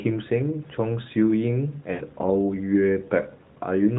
Kim Seng Chong Siew Ying and Au Yue Pak are you